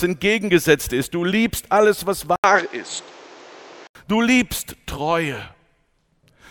entgegengesetzt ist. Du liebst alles, was wahr ist. Du liebst Treue.